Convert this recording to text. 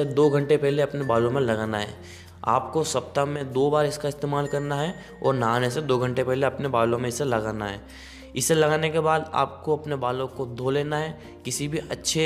दो घंटे पहले अपने बालों में लगाना है आपको सप्ताह में दो बार इसका इस्तेमाल करना है और नहाने से दो घंटे पहले अपने बालों में इसे लगाना है इसे लगाने के बाद आपको अपने बालों को धो लेना है किसी भी अच्छे